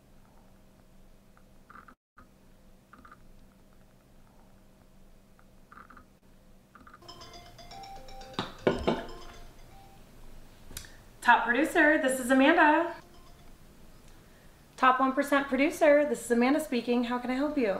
Top producer, this is Amanda. Top 1% producer, this is Amanda speaking. How can I help you?